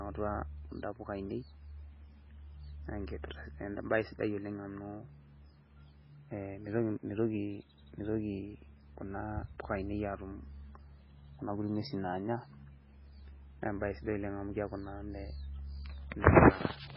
atua kunda puka ainei, na enkipirta ebae sidai oleng amu mitoki kuna puka ainei atum kuna kuti ng'uesin naanya, naa ebae sidai oleng amu keeku naa meeta.